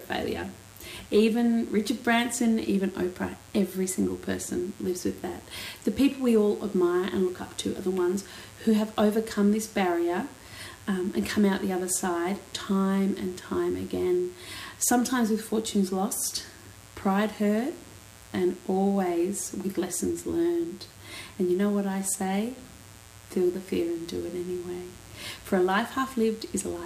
failure. Even Richard Branson, even Oprah, every single person lives with that. The people we all admire and look up to are the ones who have overcome this barrier um, and come out the other side time and time again. Sometimes with fortunes lost, pride hurt, and always with lessons learned. And you know what I say? feel the fear and do it anyway. For a life half lived is a